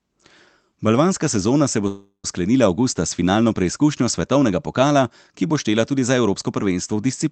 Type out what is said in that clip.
Balvanska sezona se bo sklenila avgusta s finalno preizkušnjo svetovnega pokala, ki bo štela tudi za evropsko prvenstvo v